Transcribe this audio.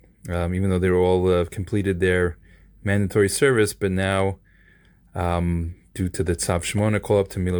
um, even though they were all uh, completed their mandatory service. But now, um, due to the Tzav Shmone call up to